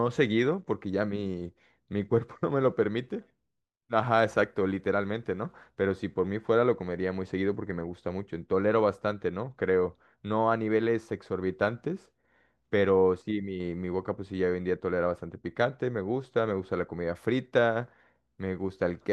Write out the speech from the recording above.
seguido, porque ya mi, mi cuerpo no me lo permite. Ajá, exacto, literalmente, ¿no? Pero si por mí fuera lo comería muy seguido porque me gusta mucho. Tolero bastante, ¿no? Creo. No a niveles exorbitantes, pero sí, mi, mi boca pues sí ya hoy en día tolera bastante picante, me gusta, me gusta la comida frita, me gusta el